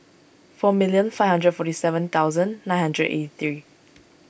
four million five hundred forty seven thousand nine hundred eighty three